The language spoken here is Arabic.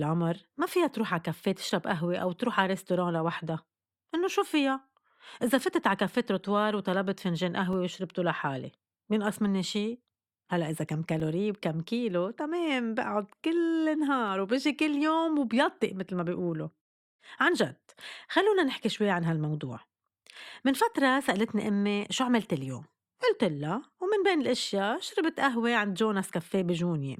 بالعمر ما فيها تروح على كافيه تشرب قهوة أو تروح على ريستوران لوحدها؟ إنه شو فيها؟ إذا فتت على كافيه تروتوار وطلبت فنجان قهوة وشربته لحالي، بينقص مني شي؟ هلا إذا كم كالوري بكم كيلو تمام بقعد كل نهار وبجي كل يوم وبيطق مثل ما بيقولوا. عن جد خلونا نحكي شوي عن هالموضوع. من فترة سألتني أمي شو عملت اليوم؟ قلت لا ومن بين الأشياء شربت قهوة عند جوناس كافيه بجوني